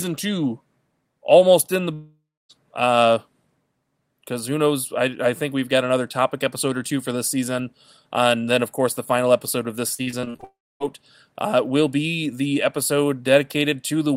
two, almost in the Uh, because who knows? I, I think we've got another topic episode or two for this season. Uh, and then, of course, the final episode of this season, quote unquote, uh, will be the episode dedicated to the